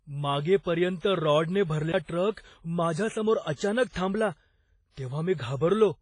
मागेपर्यंत रॉडने भरलेला ट्रक माझ्या समोर अचानक थांबला तेव्हा मी घाबरलो.